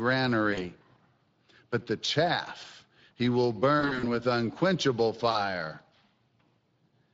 granary. But the chaff he will burn with unquenchable fire.